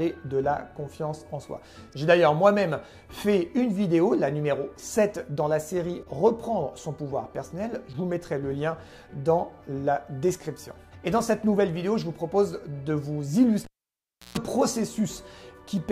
de la confiance en soi J'ai d'ailleurs moi-même fait une vidéo, la numéro 7 dans la série Reprendre son pouvoir personnel. Je vous mettrai le lien dans la description. Et dans cette nouvelle vidéo, je vous propose de vous illustrer processus qui